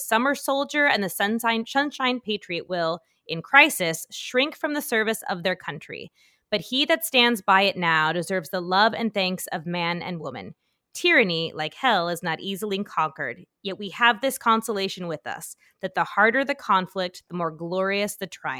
summer soldier and the sunshine, sunshine patriot will, in crisis, shrink from the service of their country. But he that stands by it now deserves the love and thanks of man and woman. Tyranny, like hell, is not easily conquered, yet we have this consolation with us that the harder the conflict, the more glorious the triumph.